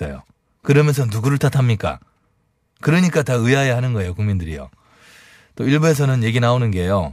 있어요. 그러면서 누구를 탓합니까? 그러니까 다 의아해하는 거예요 국민들이요. 또 일부에서는 얘기 나오는 게요.